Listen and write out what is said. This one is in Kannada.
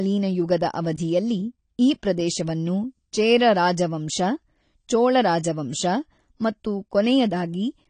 ಯುಗದ ಅವಧಿಯಲ್ಲಿ, ಈ ಪ್ರದೇಶವನ್ನು ಚೇರ ರಾಜವಂಶ, ಚೋಳ ರಾಜವಂಶ ಮತ್ತು ಕೊನೆಯದಾಗಿ,